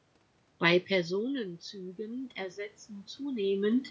Bei Personenzügen ersetzen zunehmend